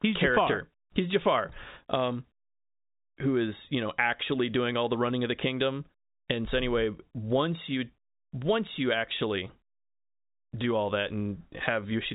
he's character. Jafar. He's Jafar, um, who is you know actually doing all the running of the kingdom. And so anyway, once you once you actually do all that and have Yoshida